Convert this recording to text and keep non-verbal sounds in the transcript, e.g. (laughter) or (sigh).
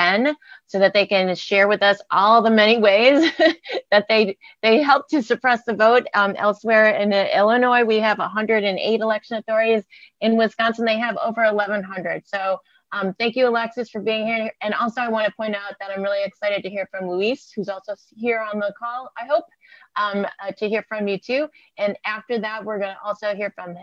again so that they can share with us all the many ways (laughs) that they they help to suppress the vote. Um, elsewhere in uh, Illinois, we have 108 election authorities. In Wisconsin, they have over 1,100. So um, thank you, Alexis, for being here. And also, I want to point out that I'm really excited to hear from Luis, who's also here on the call, I hope, um, uh, to hear from you too. And after that, we're going to also hear from